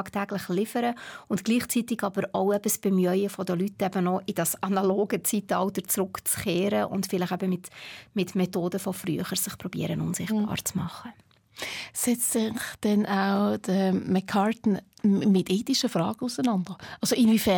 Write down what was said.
tagtäglich liefern und gleichzeitig aber auch eben das Bemühen der Leute, eben noch in das analoge Zeitalter zurückzukehren und vielleicht eben mit, mit Methoden von früher sich probieren unsichtbar mhm. zu machen. Setzt sich denn auch der McCartan mit ethischen Fragen auseinander. Also inwiefern